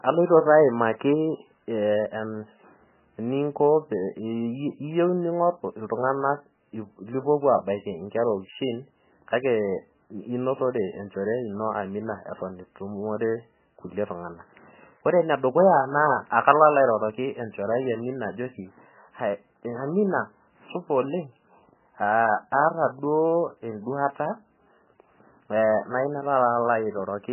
aloito taa aimaki eninko iyieu nirik iltunganak lipuopuo abaki iltunganak okishin kake inotore enchore ino amina eton etu itumore kulikae tung'anak kang'as airoroki enchore ai amina ajoki amina supa oleng', ataa duo eduata nayieu nalo abaiki